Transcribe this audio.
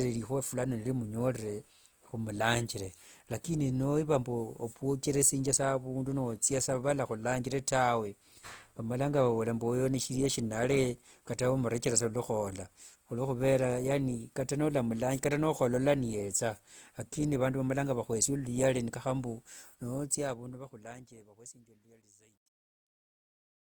rihuwa fulani nirimunyorere humulanjire lakini nova mbu opwokeresianga sa avundu notsia sa nivalahulangire tawe vamalanga vavola mbu oyo ni kata hulwohuvera yani kata noholola niyetsa lakini vandu vamalanga vahweresia luyari nikaba mbu notsia avundu nivahulangire vahwetsanga luyari zaidi.